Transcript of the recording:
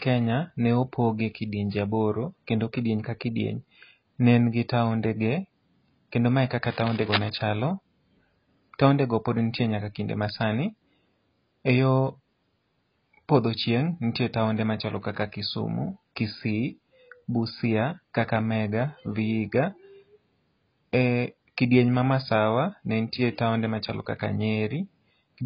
Kenya ne opoge kidienje aboro, kendo kidieny ka kidieny ne en gi taonde ge. Kendo ma e kaka taonde go ne chalo, taonde go pod nitie nyaka kinde ma sani. E yo podho chieng' ntie taonde machalo kaka Kisumu, Kisii, Busia, Kakamega, Vihiga. E kidieny ma Masawa ne ntie taonde machalo kaka Nyeri.